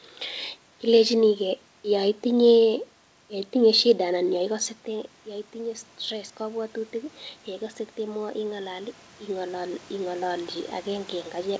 Ilechinike yaitinye shida anan yekase yetinye kabwatutik ing'alalchi akenge en achek